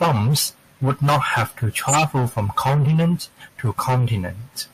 bombs would not have to travel from continent to continent.